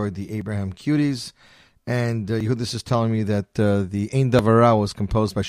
the Abraham Cuties. And uh, is telling me that uh, the Ein Davara was composed by